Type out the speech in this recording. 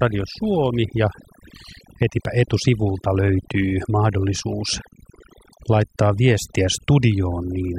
Radio Suomi ja hetipä etusivulta löytyy mahdollisuus laittaa viestiä studioon, niin